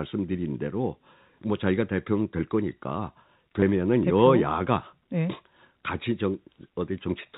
말씀드린 대로 뭐 자기가 대표는 될 거니까 되면은 대표? 여야가 네. 같이 정 어디 정치